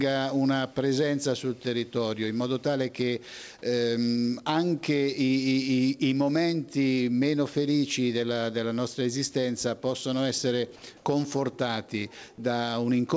una presenza sul territorio in modo tale che ehm, anche i, i, i, momenti meno felici della, della nostra esistenza possano essere confortati da un